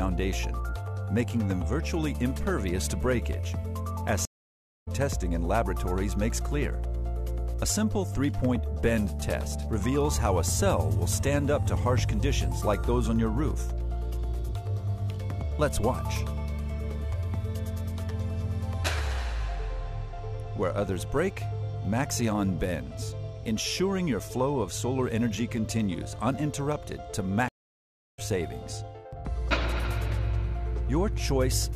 foundation making them virtually impervious to breakage, as testing in laboratories makes clear. A simple three-point bend test reveals how a cell will stand up to harsh conditions like those on your roof. Let's watch. Where others break, Maxeon bends, ensuring your flow of solar energy continues uninterrupted to maximize savings your choice